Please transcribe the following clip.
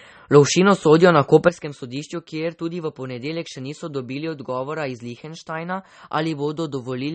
Lovšinu sodijo na koprskem sodišču, kjer tudi v ponedeljek še niso dobili odgovora iz Lihtenštajna, ali bodo dovolili